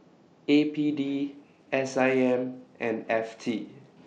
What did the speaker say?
A P D S I M and F T